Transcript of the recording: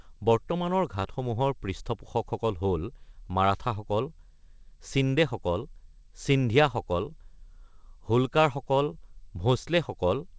বৰ্তমানৰ ঘাটসমূহৰ পৃষ্ঠপোষকসকল হ’ল মাৰাঠাসকল, সিন্দেসকল (সিন্ধিয়াসকল), হোলকাৰসকল, ভোঁসলেসকল,